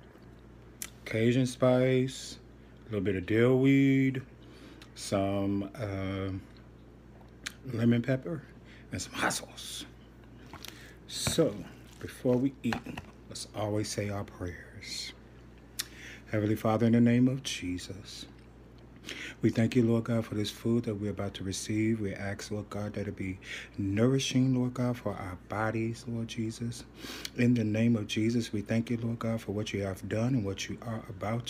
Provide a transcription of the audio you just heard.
Cajun spice, a little bit of dill weed, some uh, lemon pepper, and some hot sauce. So, before we eat, let's always say our prayers. Heavenly Father, in the name of Jesus, we thank you, Lord God, for this food that we're about to receive. We ask, Lord God, that it be nourishing, Lord God, for our bodies, Lord Jesus. In the name of Jesus, we thank you, Lord God, for what you have done and what you are about